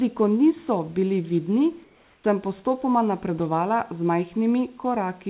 ko niso bili vidni, sem postopoma napredovala z majhnimi koraki.